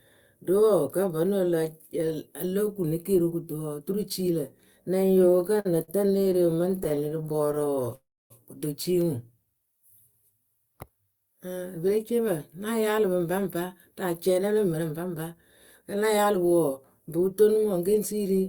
lǝ̈,Ɖo wɔɔ kǝ́ vo nǝ ǝ lóo kuŋ ne keeriwǝ nɛŋyoo kǝ́ nǝ tǝ née re ŋwɨ mɨ ŋ tɛlɩ rɨ bɔɔrǝ wɔɔ pɨ cii ŋwɨ, ,Ɨŋ perecepǝ ŋ́ na yaalɨ pɨ ŋpaŋpa rɨ acɛŋyǝ rɛ lǝ mǝrǝ ŋpaŋpa. Kǝ́ na yaalɨ pɨ wɔɔ ŋpɨ pɨ tonu mɨ wǝ́ ŋ́ ke ŋ siiri